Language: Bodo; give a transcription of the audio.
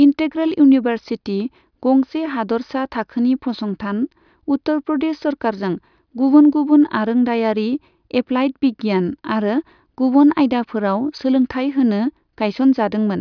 इन्टेग्रेल इउनिभार्सिटि, गंसे हादोरसा थाखोनि फसंथान, उत्तर प्रदेश सोरकारजों गबुन गुबुन आरोंदायारि, एप्लाइद बिगियान आरो गबुन आयदाफोराव सोलोंथाय होनो गायसन जादोंमोन।